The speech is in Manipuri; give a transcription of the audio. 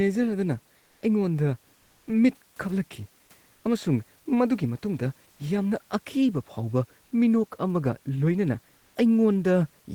ꯑꯗꯨꯅ ꯑꯩꯉꯣꯟꯗ ꯃꯤꯠ ꯈꯞꯂꯛꯈꯤ ꯑꯃꯁꯨꯡ ꯃꯗꯨꯒꯤ ꯃꯇꯨꯡꯗ ꯌꯥꯝꯅ ꯑꯀꯤꯕ ꯐꯥꯎꯕ ꯃꯤꯅꯣꯛ ꯑꯃꯒ ꯂꯣꯏꯅꯅ ꯑꯩꯉꯣꯟꯗ